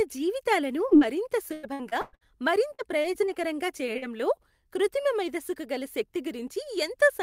జీవితాలను మరింత సులభంగా, మరింత ప్రయోజనకరంగా చేయడంలో, కృత్రిమ మేధస్సుకు గల శక్తి గురించి ఎంతో